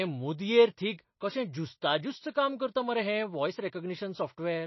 मुदयेर थीक कशें ज्युस्ता ज्युस्त काम करता मरे हें व्हॉयस रॅकग्निशन सॉफ्टवॅर!